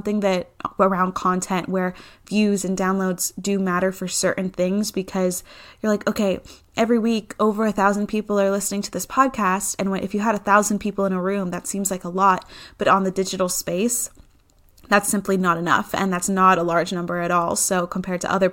that around content where views views and downloads do matter for certain things because you're like, okay, every week over a thousand people are listening to this podcast. And if you had a thousand people in a room, that seems like a lot, but on the digital space, that's simply not enough and that's not a large number at all so compared to other